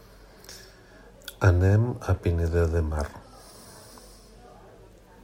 Anem a Pineda de Mar.